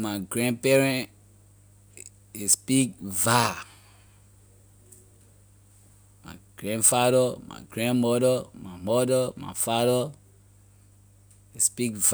my grand parent ley speak vai. my grand father my grand mother my mother my father ley speak